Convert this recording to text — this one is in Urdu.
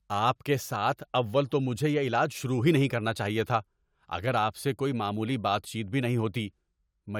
آپ کے ساتھ اول تو مجھے یہ علاج شروع ہی نہیں کرنا چاہیے تھا اگر آپ سے کوئی معمولی بات چیت بھی نہیں ہوتی۔